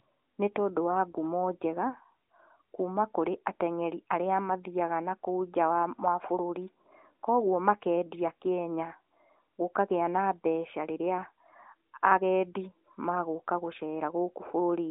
nĩ tondũ wa ngumo njega kuma kũrĩa arĩa mathiaga nakũu nja wa bũrũri. Koguo makendia Kenya gũkagĩa na mbeca rĩrĩa agendi magũka gũcera gũku bũruri-inĩ.